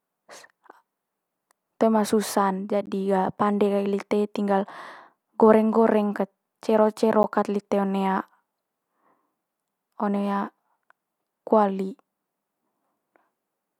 toe ma susa'n. Jadi pande lite tinggal goreng goreng ket, cero cero ket lite one one kuali.